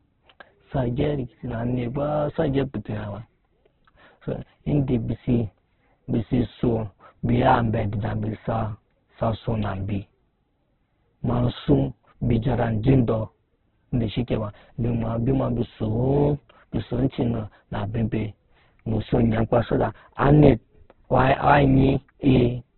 sa gyɛp rikici na anit baa sa gyɛp pitina ba so ende mibi si son embi ya ambe abida mbi sa son na ambi ma sun embi jara je ndɔ enbi ma mbi soon mbi son ci na abe mbe ne enʃk enyamkpa sa da anit wa nyi ee